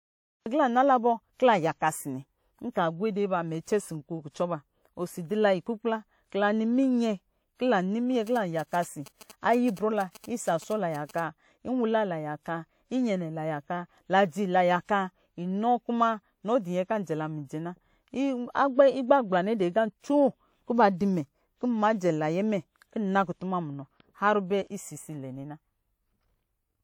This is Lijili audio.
kila na la bo kila yakasi nɛ, nka gbede ba mɛ cɛ si nko kucɔ ba, si dila kukpla kila ni minyɛ kila yaka si ayi brɔla, kisa so la yaka, nwala la yaka, iyɛnɛla yaka, laji la yaka, inɔ kuma nɔ diyɛ. Kɔ anjɛ la mijɛ na, igba gbla nɛ digā coo kuba di mɛ, kimajɛ layɛ kuna mɛ kuma munɔ rubɛ isisi lɛ nɛ na.